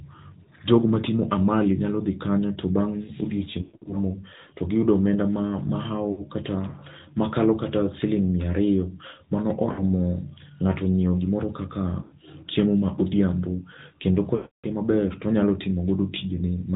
Jogo matimo amali nyalo dhi kanyo to bang' odiochieng' korumo, to giyudo omenda ma mahaw kata makalo kata siling' miya ariyo, mano oromo ng'ato nyiew gimoro kaka, chiemo a odhiambo, kendo kochoke maber tonyalo timo godo tijene